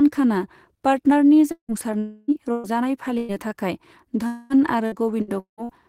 खाना 'पार्टनार'नि जाफुंसारनायनि रंजानाय फालिनो थाखाय धवन आरो गबिन्दखौ